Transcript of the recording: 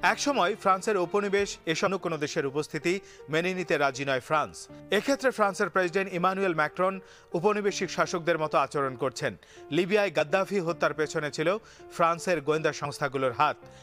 একসময় ফ্রান্সের উপনিবেশ এসব অন্য কোনো দেশের উপস্থিতি মেনে নিতে রাজি নয় ফ্রান্স এক্ষেত্রে ফ্রান্সের প্রেসিডেন্ট ইমানুয়েল ম্যাক্রন উপনিবেশিক শাসকদের মতো আচরণ করছেন লিবিয়ায় গাদ্দাফি হত্যার পেছনে ছিল ফ্রান্সের গোয়েন্দা সংস্থাগুলোর হাত